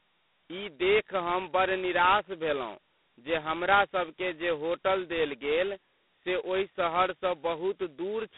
ई देखि हम बड़ निराश भेलहुँ जे हमरासभकेँ जे होटल देल गेल से ओहि सहरसँ बहुत दूर